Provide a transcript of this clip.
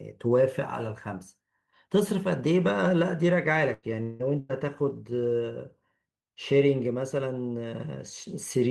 توافق على الخمسه تصرف قد ايه بقى لا دي راجعه لك يعني لو انت هتاخد شيرنج مثلا آه، ش-